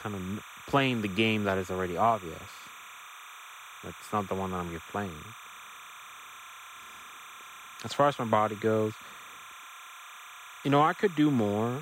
kind of playing the game that is already obvious. That's not the one that I'm playing. As far as my body goes, you know, I could do more.